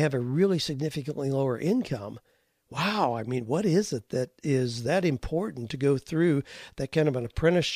have a really significantly lower income. Wow. I mean, what is it that is that important to go through that kind of an apprenticeship?